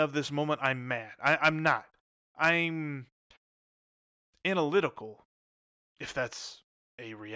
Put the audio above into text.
of this moment, I'm mad. I, am not. I'm analytical, if that's a